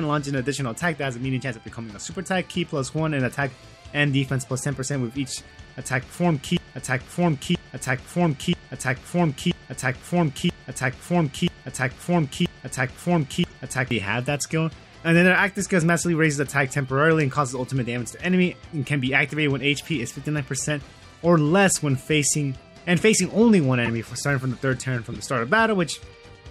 launch an additional attack that has a medium chance of becoming a super attack, key plus one, and attack and defense plus 10% with each attack performed key they have that skill. And then their active skill massively raises attack temporarily and causes ultimate damage to enemy and can be activated when HP is 59% or less when facing and facing only one enemy for starting from the third turn from the start of battle which